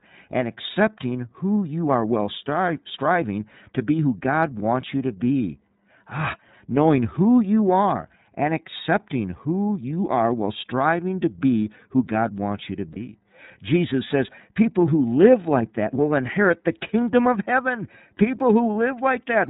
and accepting who you are while stri- striving to be who God wants you to be. Ah, knowing who you are and accepting who you are while striving to be who God wants you to be. Jesus says people who live like that will inherit the kingdom of heaven. People who live like that